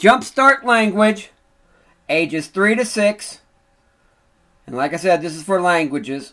Jumpstart language, ages 3 to 6. And like I said, this is for languages.